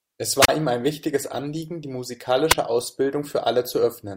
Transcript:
Es war ihm ein wichtiges Anliegen, die musikalische Ausbildung für alle zu öffnen.